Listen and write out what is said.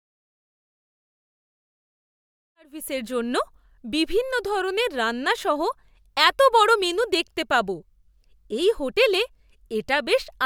আমি আশা করিনি যে রুম সার্ভিসের জন্য বিভিন্ন ধরণের রান্না সহ এত বড় মেনু দেখতে পাব। এই হোটেলে এটা বেশ